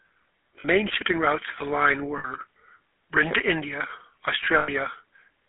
main shipping routes of the line were: Britain to India, Australia,